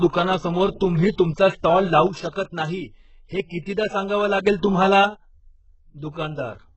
दुकानासमोर तुम्ही तुमचा स्टॉल लावू शकत नाही हे कितीदा सांगावं लागेल तुम्हाला? दुकानदार